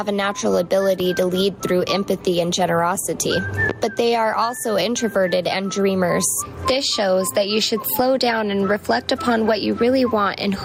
a natural ability to lead through empathy and generosity. But they are also introverted and dreamers. This shows that you should slow down and reflect upon what you really want and who